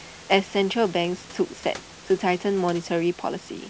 as central banks took set to tighten monetary policy